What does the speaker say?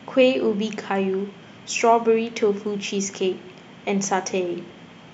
Kueh Ubi Kayu Strawberry Tofu Cheesecake and Satay